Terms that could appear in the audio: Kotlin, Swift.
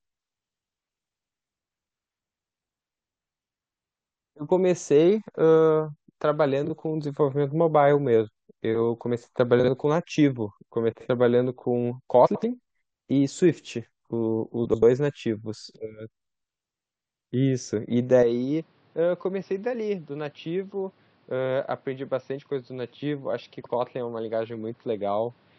Eu comecei ah, trabalhando com desenvolvimento mobile mesmo. Eu comecei trabalhando com nativo, comecei trabalhando com Kotlin e Swift, o- os dois nativos. Isso. E daí ah, comecei dali, do nativo, ah, aprendi bastante coisa do nativo. Acho que Kotlin é uma linguagem muito legal,